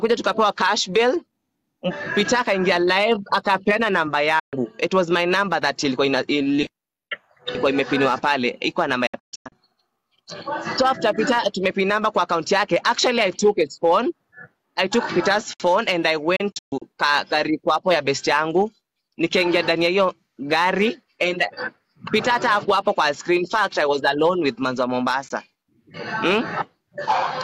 tukapewa cash bill Peter akaingia live akapeana namba yangu. It was my number that ilikuwa ilikuwa imepiniwa pale, iko namba ya Peter So after Peter tumepin number kwa account yake, actually I took his phone. I took Peter's phone and I went to ka, gari kwa ya best yangu. Nikaingia ndani ya hiyo gari and Peter hata hakuwa hapo kwa screen. In fact, I was alone with Manzo Mombasa. Hmm?